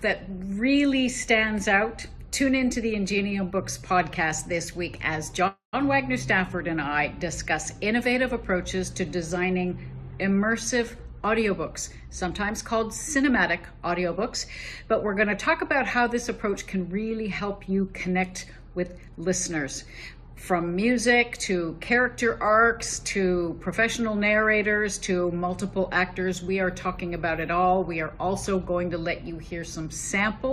that really stands out? Tune in to the Ingenium Books podcast this week as John Wagner Stafford and I discuss innovative approaches to designing immersive audiobooks, sometimes called cinematic audiobooks. But we're going to talk about how this approach can really help you connect with listeners from music to character arcs to professional narrators to multiple actors. We are talking about it all. We are also going to let you hear some samples,